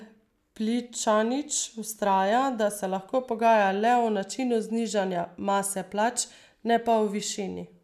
Pličanič vztraja, da se lahko pogaja le o načinu znižanja mase plač, ne pa o višini.